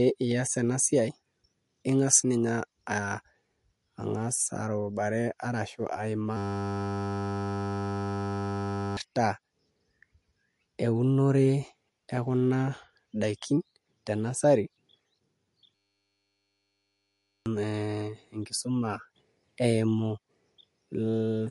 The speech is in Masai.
ias ena siai ing'as ninye arubare arashu aimaa naipirta eunore ekuna daikin te nursery ee enkisuma eimu iltung'anak